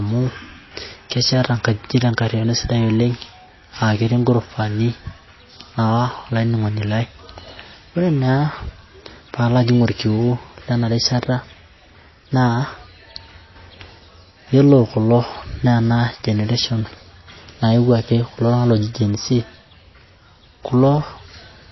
amu kesheta inkajijik te nkariano sidai oleng aa ketii taa ghorofa ni naa olaininingoni lai. Ore naa palo ajing orkiu lena rishata naa iyiolo kulo naa ena generation loito ake kulo tungana oji gen z kulo